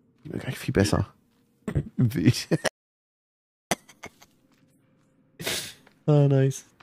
Geht mir gleich viel besser. Im Wild. ah, nice.